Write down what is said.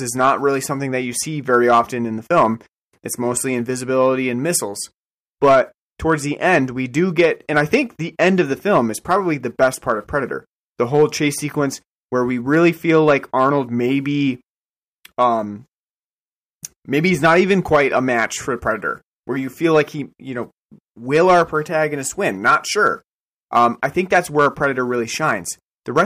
is not really something that you see very often in the film. It's mostly invisibility and missiles. But towards the end, we do get, and I think the end of the film is probably the best part of Predator. The whole chase sequence where we really feel like Arnold maybe, um, maybe he's not even quite a match for Predator. Where you feel like he, you know, Will our protagonist win? Not sure. Um, I think that's where Predator really shines. The rest